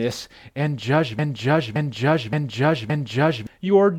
and judgment your